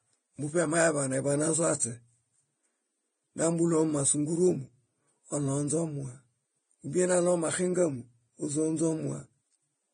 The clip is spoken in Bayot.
Muṗemañaḃaneḃaan názoaśe nambuɭo ámasunguruomu oɭonźeomua ubiẽ ámaxingaomu ózonźe omua.